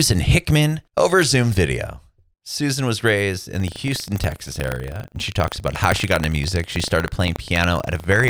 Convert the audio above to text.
Hickman over Zoom video. Susan was raised in the Houston, Texas area, and she talks about how she got into music. She started playing piano at a very